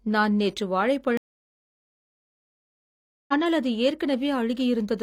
நான் நேற்று வாழைப்பழம் ஆனால் அது ஏற்கனவே அழுகியிருந்தது.